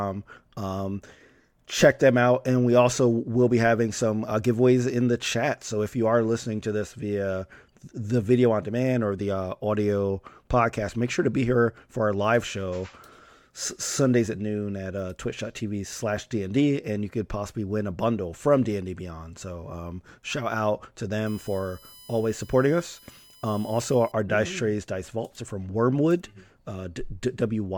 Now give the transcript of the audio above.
um, check them out. And we also will be having some uh, giveaways in the chat. So if you are listening to this via the video on demand or the uh, audio podcast, make sure to be here for our live show Sundays at noon at uh, twitch.tv slash DND. And you could possibly win a bundle from DND Beyond. So um, shout out to them for always supporting us. Um, also, our, dice mm-hmm. trays, dice vaults are from Wyrmwood, uh, D- D- W Y